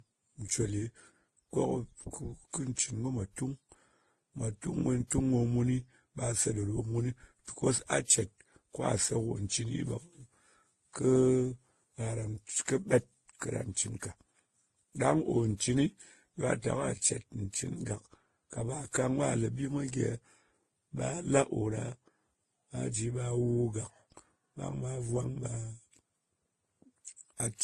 ncwèle ko kɨ cɨn ko mwà tung. Mwà tung, mwa tung ko muni, ɓa se ɗa ɗo munɨ. Because a cèt kwa se kò ncɨni, ɓe kɨ kɨ gha a ran, kɨ ɓēt. Karan cɨn ka. Ɗang kò cɨnɨ, a tè kà cet cɨn gak, kà ɓa kang ka lē bi mwa gyi e ɓa la ò ɗa a ji ɓa wu gàk. Ɓang ɓa vwang ɓa